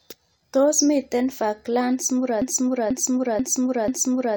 Tos' miten Falklands murot